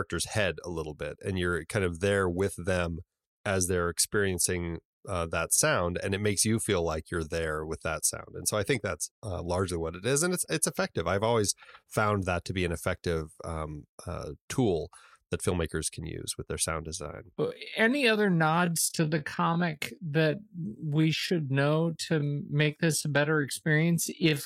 character's head a little bit, and you're kind of there with them as they're experiencing uh, that sound, and it makes you feel like you're there with that sound. And so I think that's uh, largely what it is, and it's it's effective. I've always found that to be an effective um, uh, tool that filmmakers can use with their sound design. Any other nods to the comic that we should know to make this a better experience? If